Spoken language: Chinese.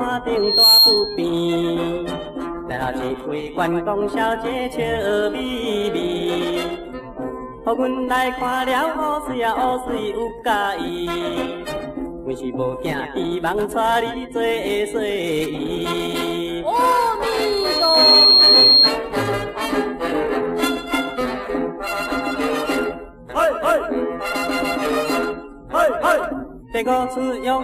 山顶大不平，第十五位关公小姐笑微微，互阮来看了，乌水啊乌水有介意，阮是无惊，希望娶你做小姨。第五次约